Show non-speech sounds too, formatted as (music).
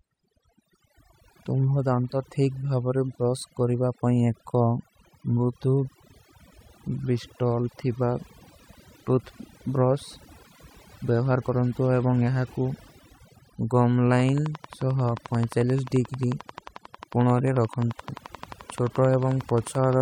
ତୁମ୍ହୋଂ ଦାନତା ଠୀକ ଭାଵରେ ବ୍ରସ କରୀବା ପଣି ଏକା ମୁଠୂ। (hesitation) ବ୍ରିଷ୍ଟଲ ଥୀବା। (hesitation) ଟୂଥ ବ୍ରସ ବେଵାର କରନତୁ ଏବଂଗ ଯହାକୁ ଗମ ଲାଇନ ସୋହ। ଡିକ୍ରୀ କୁଣରେ ରଖନତୁ ତୁମ୍ହୋଂ (hesitation) ଦାନତା। ଠୀକ ଭାଵରେ ବ୍ରସ